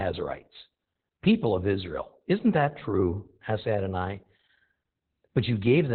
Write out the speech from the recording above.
Nazarites, people of Israel. Isn't that true? asked Adonai. But you gave the